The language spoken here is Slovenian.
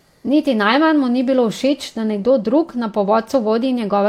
Niti najmanj mu ni bilo všeč, da nekdo drug na povodcu vodi njegovega